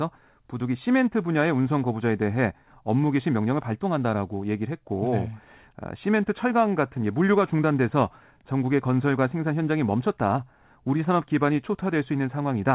부득이 시멘트 분야의 운송 거부자에 대해 업무 개시 명령을 발동한다라고 얘기를 했고 네. 아, 시멘트 철강 같은 물류가 중단돼서 전국의 건설과 생산 현장이 멈췄다. 우리 산업 기반이 초토화될 수 있는 상황이다.